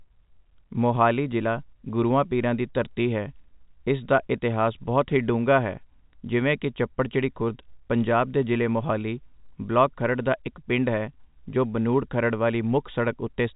ਮੋਹਾਲੀ ਜ਼ਿਲ੍ਹਾ ਗੁਰੂਆਂ ਪੀਰਾਂ ਦੀ ਧਰਤੀ ਹੈ, ਇਸ ਦਾ ਇਤਿਹਾਸ ਬਹੁਤ ਹੀ ਡੂੰਘਾ ਹੈ, ਜਿਵੇਂ ਕਿ ਚੱਪੜਚਿੜੀ ਖੁਰਦ ਪੰਜਾਬ ਦੇ ਜ਼ਿਲ੍ਹੇ ਮੁਹਾਲੀ, ਬਲਾਕ ਖਰੜ੍ਹ ਦਾ ਇੱਕ ਪਿੰਡ ਹੈ, ਜੋ ਬਨੂੜ ਖਰੜ ਵਾਲੀ ਮੁੱਖ ਸੜਕ ਉੱਤੇ